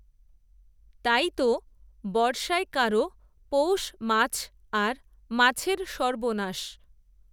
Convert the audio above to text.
তাই তো বর্ষায় কারও পৌষ, মাছ, আর মাছের সর্বনাশ